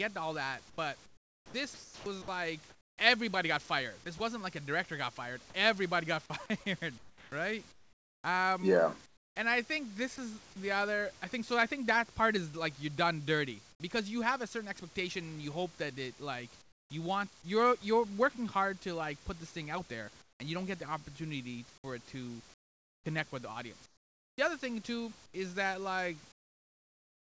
get all that, but this was like everybody got fired. This wasn't like a director got fired. Everybody got fired, right? Um, yeah. And I think this is the other. I think so. I think that part is like you're done dirty because you have a certain expectation. You hope that it like you want you're you're working hard to like put this thing out there, and you don't get the opportunity for it to connect with the audience. The other thing too is that like